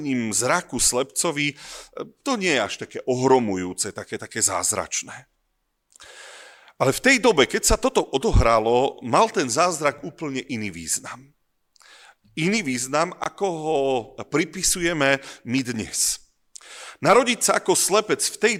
zraku slepcovi, eh, to nie je až také ohromujúce, také, také zázračné. Ale v tej dobe, keď sa toto odohralo, mal ten zázrak úplne iný význam. Iný význam, ako ho pripisujeme my dnes. Narodiť sa ako slepec v tej